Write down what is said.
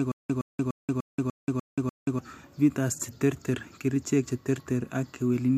vitus cheterter, kerichek cheterter ak kewelinwek